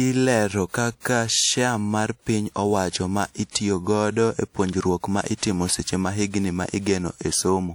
I leero kaka share mar piny owacho ma itiyo godo e puonjruok ma itimo seche ma higni ma igeno e somo.